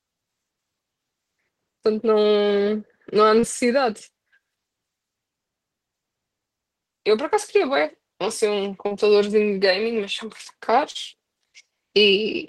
portanto não, não há necessidade. Eu, por acaso, queria bem, não ser um computadorzinho de gaming, mas são muito caros e,